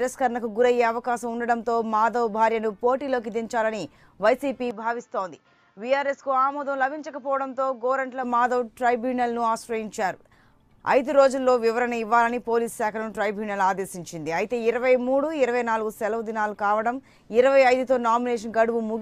తిరస్కరణకు గురయ్యే అవకాశం ఉండడంతో మాధవ్ భార్యను పోటీలోకి దించాలని వైసీపీ భావిస్తోంది వీఆర్ఎస్కు ఆమోదం లభించకపోవడంతో గోరంట్ల మాధవ్ ట్రైబ్యునల్ను ఆశ్రయించారు ఐదు రోజుల్లో వివరణ ఇవ్వాలని పోలీస్ శాఖను ట్రైబ్యునల్ ఆదేశించింది అయితే ఇరవై మూడు ఇరవై నాలుగు సెలవు దినాలు కావడం ఇరవై ఐదుతో నామినేషన్ గడువు